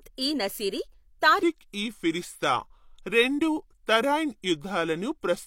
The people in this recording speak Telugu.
ఇ నసీరి, తారిఖ్ ఇ ఫిరిష్తా రెండు తరాయిన్ యుద్ధాలను